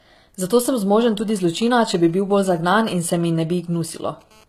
Zato sem zmožen tudi zločina, če bi bil bolj zagnan in se mi ne bi gnusilo.